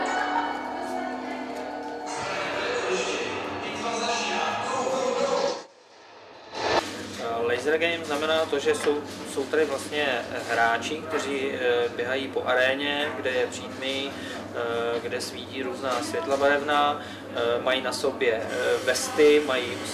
Laser game znamená to, že jsou, jsou tady vlastně eh, hráči, kteří eh, běhají po aréně, kde je přítmy, eh, kde svítí různá světla barevná, mají na sobě vesty, mají u